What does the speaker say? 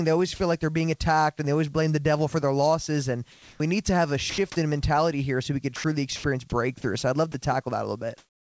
They always feel like they're being attacked and they always blame the devil for their losses. And we need to have a shift in mentality here so we could truly experience breakthrough. So I'd love to tackle that a little bit.